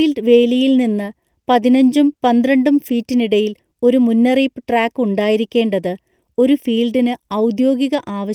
വേലിയിൽ നിന്ന് പതിനഞ്ചും പന്ത്രണ്ടും ഫീറ്റിനിടയിൽ ഒരു മുന്നറിയിപ്പ് ട്രാക്ക് ഉണ്ടായിരിക്കേണ്ടത് ഒരു ഫീൽഡിന് ഔദ്യോഗിക